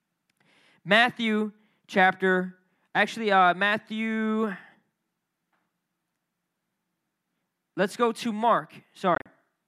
Matthew chapter, actually, uh, Matthew. Let's go to Mark. Sorry.